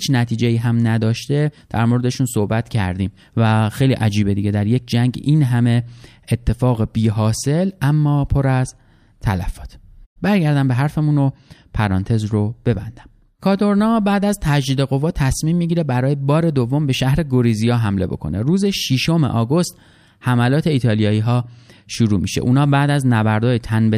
نتیجه هم نداشته در موردشون صحبت کردیم و خیلی عجیبه دیگه در یک جنگ این همه اتفاق بی حاصل اما پر از تلفات برگردم به حرفمون و پرانتز رو ببندم کادورنا بعد از تجدید قوا تصمیم میگیره برای بار دوم به شهر گوریزیا حمله بکنه روز 6 آگوست حملات ایتالیایی ها شروع میشه اونا بعد از نبردهای تن به